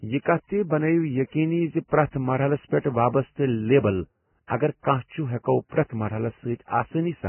یہِ کَتھ تہِ بنٲیِو یٔقیٖنی زِ پرٮ۪تھ مرحلَس پٮ۪ٹھ وابستہٕ لیبل، اگر کانٛہہ چھُ، ہٮ۪کَو پرٛٮ۪تھ مرحلَس سۭتۍ آسٲنی